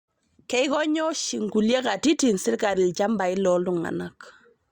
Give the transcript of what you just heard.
Keikonyaa oshi nkulie katitin sirkali lchambai loltung'ana